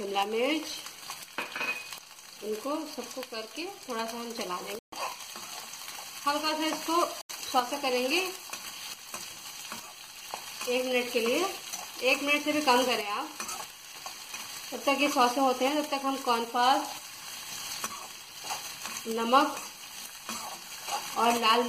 शिमला मिर्च इनको सबको करके थोड़ा सा हम चला लेंगे हल्का सा इसको सौसा करेंगे एक मिनट के लिए एक मिनट से भी कम करें आप जब तक ये सौसे होते हैं तब तक हम कॉर्नफ्लावर नमक और लाल